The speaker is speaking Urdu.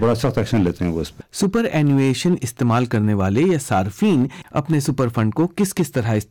بڑا سخت ایکشن لیتے ہیں وہ اس پہ سپر اینویشن استعمال کرنے والے یا صارفین اپنے سپر فنڈ کو کس کس طرح